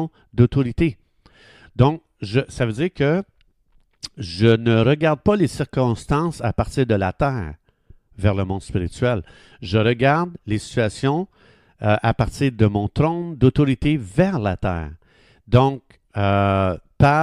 d'autorité. Donc, je, ça veut dire que je ne regarde pas les circonstances à partir de la terre vers le monde spirituel. Je regarde les situations euh, à partir de mon trône d'autorité vers la terre. Donc, euh, par